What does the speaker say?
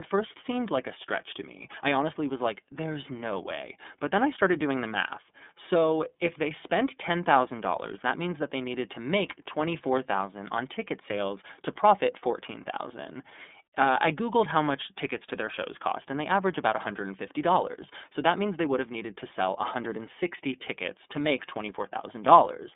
first seemed like a stretch to me. I honestly was like, there's no way. But then I started doing the math. So if they spent $10,000, that means that they needed to make 24,000 on ticket sales to profit 14,000. Uh, I Googled how much tickets to their shows cost, and they average about $150. So that means they would have needed to sell 160 tickets to make $24,000.